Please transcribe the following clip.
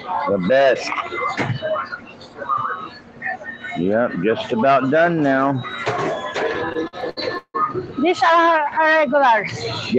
best. Yep, just about done now. These are regulars.